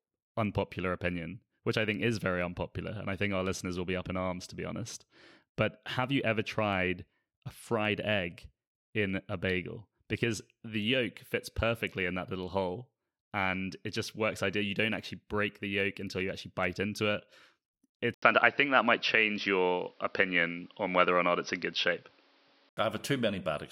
unpopular opinion, which I think is very unpopular, and I think our listeners will be up in arms to be honest. But have you ever tried a fried egg in a bagel because the yolk fits perfectly in that little hole and it just works ideal. You don't actually break the yolk until you actually bite into it. It's fantastic. I think that might change your opinion on whether or not it's in good shape. I've too many bad